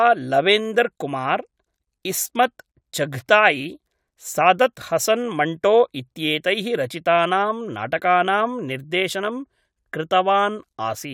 लवेन्दर् कुमार्, इस्मत् चघताई, सादत् हसन् मण्टो इत्येतैः रचितानां नाटकानां निर्देशनं कृतवान् आसीत्।